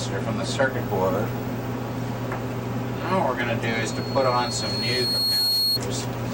from the circuit board. Now what we're going to do is to put on some new capacitors.